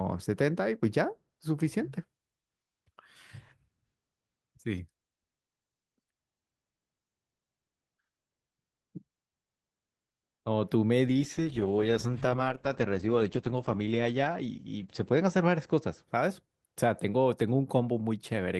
70 y pues ya, suficiente. Sí. O tú me dices, yo voy a Santa Marta, te recibo. De hecho, tengo familia allá y, y se pueden hacer varias cosas, ¿sabes? O sea, tengo, tengo un combo muy chévere